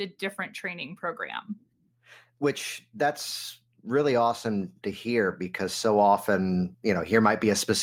a different training program. Which that's really awesome to hear because so often, you know, here might be a specific